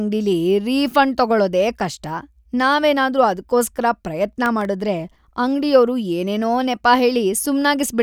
ಅಂಗ್ಡಿಲಿ ರೀಫಂಡ್ ತಗೊಳೋದೇ ಕಷ್ಟ, ನಾವೇನಾದ್ರೂ ಅದ್ಕೋಸ್ಕರ ಪ್ರಯತ್ನ ಮಾಡುದ್ರೆ ಅಂಗ್ಡಿಯೋರು ಏನೇನೋ ನೆಪ ಹೇಳಿ ಸುಮ್ನಾಗಿಸ್ಬಿಡ್ತಾರೆ.